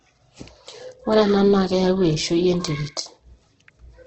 ore ena naa keyau eishoi enterit